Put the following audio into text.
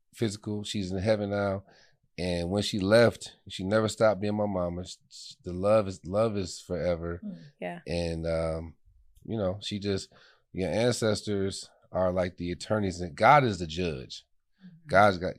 physical. She's in heaven now. And when she left, she never stopped being my mama. the love is love is forever. Mm, yeah. And um, you know, she just your ancestors are like the attorneys, and God is the judge. Mm-hmm. God's got